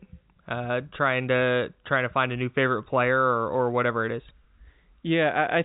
uh, trying to trying to find a new favorite player or, or whatever it is. Yeah, I, I